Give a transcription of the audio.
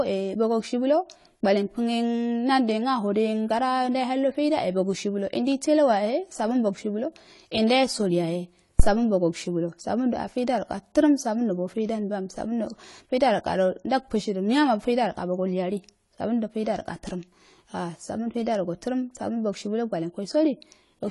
e bogoshibulo gwalenkun nadoyinga hado garayan ndawe handɔ jaidae bogoyinga hado garayam ndawe hando garayam ndawe hand jaidu bogoshibulo endei bado wa yahe sabun bogshi bulo yendawe sohu yahe sabin bogoshe ulo saundo jeidaro ulo sabundo jeidaro ka rərəm sabun nobo jeidalimmbamsawndo jeidarokado ndak pushi do ma jeida rokau yali sabundo jeidaroka rərəm sabundo bog shibulo gwalenkoisoli